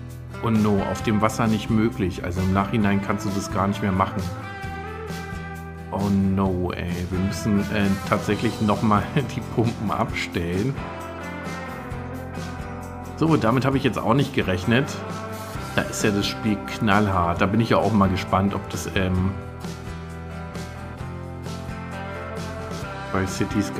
Und oh no, auf dem Wasser nicht möglich. Also im Nachhinein kannst du das gar nicht mehr machen. Oh no, ey. Wir müssen äh, tatsächlich nochmal die Pumpen abstellen. So, damit habe ich jetzt auch nicht gerechnet. Da ist ja das Spiel knallhart. Da bin ich ja auch mal gespannt, ob das ähm, bei City